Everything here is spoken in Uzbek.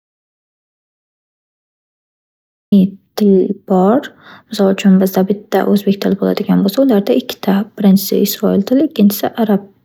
rasmiy til bor. Misol uchun bizda bitta o’zbek tili bo’ladigan bo’lsa, ularda ikkita birinchisi isroil tili ikkinchisi arab